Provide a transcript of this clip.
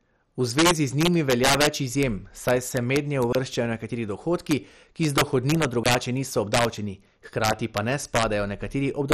V zvezi z njimi velja več izjem, saj se mednje uvrščajo nekateri dohodki, ki z dohodnino drugače niso obdavčeni, hkrati pa ne spadajo nekateri